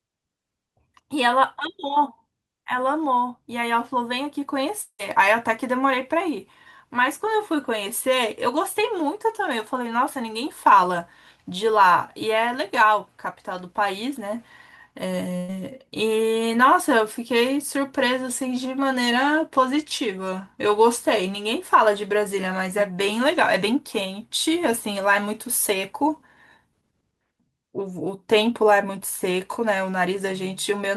E ela amou ela amou. E aí ela falou: vem aqui conhecer. Aí até que demorei pra ir. Mas quando eu fui conhecer, eu gostei muito também. Eu falei: nossa, ninguém fala de lá. E é legal, capital do país, né? É, E nossa, eu fiquei surpresa assim de maneira positiva. Eu gostei. Ninguém fala de Brasília, mas é bem legal. É bem quente, assim, lá é muito seco. O, o tempo lá é muito seco, né? O nariz da gente, o meu